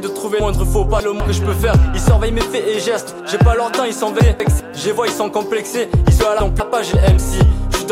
de trouver le moindre faux pas que je peux faire. Ils surveillent mes faits et gestes, j'ai pas leur temps, ils sont vexés. J'ai vois, ils sont complexés, ils sont plus à la page, et si Je suis